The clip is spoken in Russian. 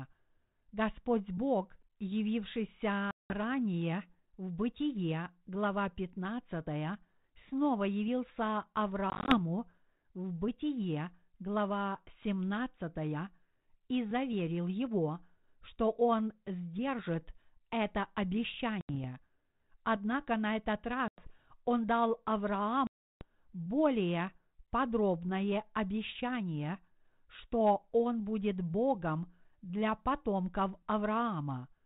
– Господь Бог, явившийся ранее в Бытие, глава 15, снова явился Аврааму в Бытие, глава 17, и заверил его, что он сдержит это обещание. Однако на этот раз он дал Аврааму более подробное обещание, что он будет Богом – для потомков Авраама.